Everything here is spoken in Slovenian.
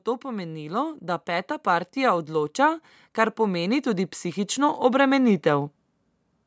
to pomenilo, da peta partija odloča, kar pomeni tudi psihično obremenitev.